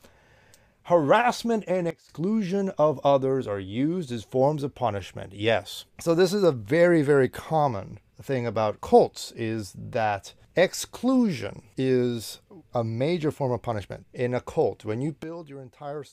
Harassment and exclusion of others are used as forms of punishment, yes. So this is a very, very common thing about cults is that exclusion is a major form of punishment in a cult. When you build your entire